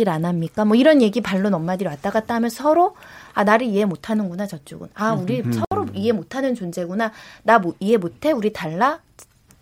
일안 합니까 뭐 이런 얘기 반론 엄마들이 왔다 갔다 하면서 서로 아 나를 이해 못하는구나 저쪽은 아 우리 음, 음, 음. 서로 이해 못하는 존재구나 나 뭐 이해 못해 우리 달라